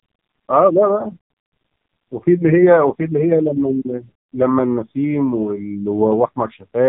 اه لا لا وفي اللي هي وفي اللي هي لما ال- لما النسيم وال... واحمر